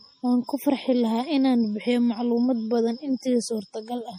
Waan ku farxi lahaa inaan bixiyo macluumaad badan intii suurtagal ah.